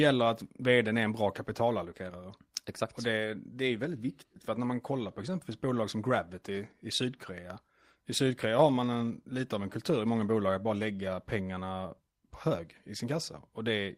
gäller att vdn är en bra kapitalallokerare. Exakt. Och det, det är ju väldigt viktigt, för att när man kollar på exempelvis bolag som Gravity i Sydkorea, i Sydkorea har man en, lite av en kultur i många bolag att bara lägga pengarna på hög i sin kassa. Och det